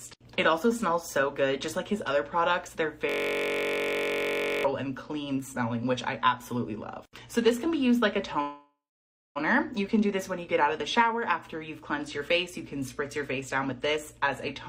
It also smells so good. Just like his other products, they're very and clean smelling, which I absolutely love. So this can be used like a toner. You can do this when you get out of the shower after you've cleansed your face. You can spritz your face down with this as a